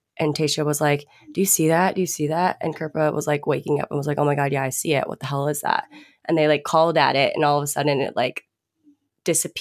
and Tasha was like, Do you see that? Do you see that? And Kirpa was like waking up and was like, Oh my God, yeah, I see it. What the hell is that? And they like called at it and all of a sudden it like disappeared